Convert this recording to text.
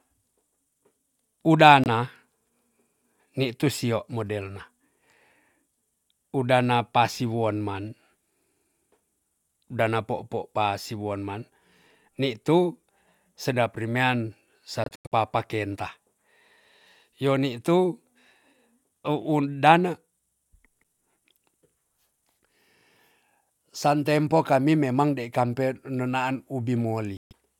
Udana ni tu sio modelna udana pa siwon man dana poo'po pa siwon man nitu sedap remean satu papakenta. yo ni tu u dana san tempo kami memang dei kampe nenaan u bimoli.